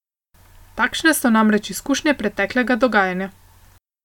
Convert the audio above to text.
Takšne so namreč izkušnje preteklega dogajanja.